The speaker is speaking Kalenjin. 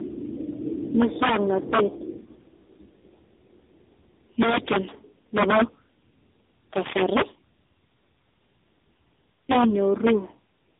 muswoknotet noton nebo kasari inyoru